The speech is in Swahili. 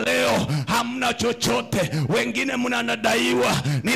leo hamna chochote, wengine mnanadaiwa.